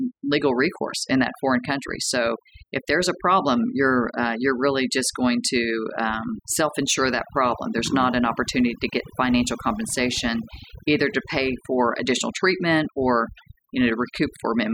legal recourse in that foreign country. So if there's a problem, you're uh, you're really just going to um, self-insure that problem. There's mm-hmm. not an opportunity to get financial compensation, either to pay for additional treatment or you know to recoup from